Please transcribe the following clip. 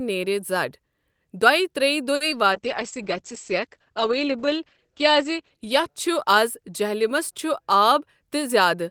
نیرِ زَڈ دۄیہِ ترٛیہِ دُہۍ واتہِ اَسہِ گژھِ سیٚکھ اٮ۪ولیبٕل کیٛازِ یَتھ چھُ آز جَہلِمَس چھُ آب تہِ زیادٕ